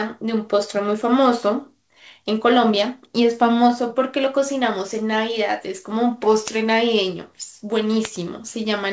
de un postre muy famoso en Colombia y es famoso porque lo cocinamos en Navidad, es como un postre navideño, es buenísimo, se llama